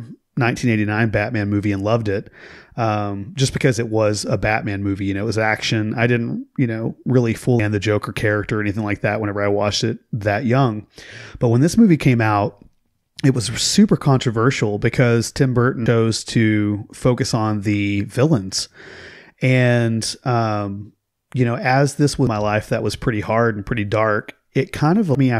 1989 Batman movie and loved it, um, just because it was a Batman movie. You know, it was action. I didn't you know really fully understand the Joker character or anything like that whenever I watched it that young, but when this movie came out. It was super controversial because Tim Burton chose to focus on the villains and um, you know, as this was my life that was pretty hard and pretty dark, it kind of me